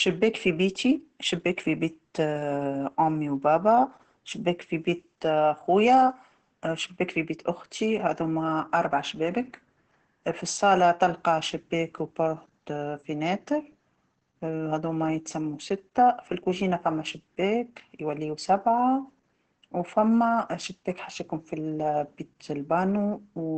شباك في بيتي، شباك في بيت أمي وبابا، شباك في بيت خويا، شباك في بيت أختي، هاذوما أربع شبابك، في الصاله طالقه شباك وباب نافذه، هاذوما يتسمو سته، في الكوزينه فما شباك يوليو سبعه، وفما شباك حاشاكم في ال- بيت الفانو